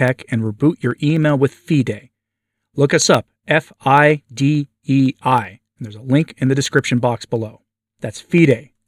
tech and reboot your email with Fidei. Look us up, F I D E I. There's a link in the description box below. That's Fidei,